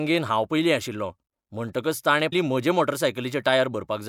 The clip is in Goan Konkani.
रांगेंत हांव पयलीं आशिल्लों, म्हणटकच ताणें पयलीं म्हजे मोटारसायकलीचे टायर भरपाक